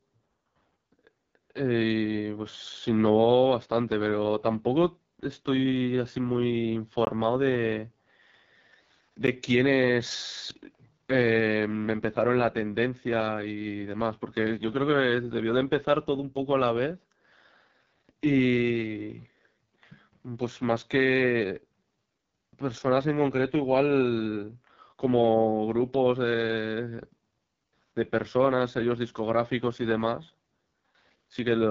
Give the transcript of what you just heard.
Eh, pues innovó bastante, pero tampoco estoy así muy informado de, de quiénes eh, empezaron la tendencia y demás, porque yo creo que debió de empezar todo un poco a la vez y pues más que personas en concreto, igual como grupos de de personas, sellos discográficos y demás. Sí que los